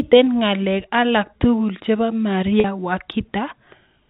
miten ng'alek alaktugul chebo Maria Wakita